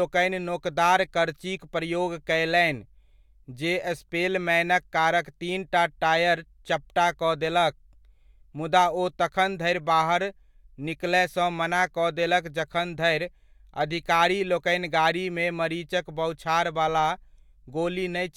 नोकदार करचीक प्रयोग कयलनि जे स्पेलमैनक कारक तीनटा टायर चपटा कऽ देलक, मुदा ओ तखन धरि बाहर निकलयसँ मना कऽ देलक जखन धरि अधिकारीलोकनि गाड़ीमे मरीचक बौछारवला गोली नहि